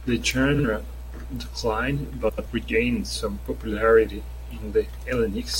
the genre declined but regained some popularity in the Hellenistic